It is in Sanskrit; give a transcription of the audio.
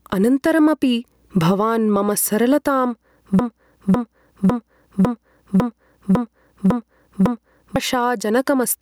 अनन्तरम् अपि भवान् मम सरलतां निराशाजनकम् अस्ति।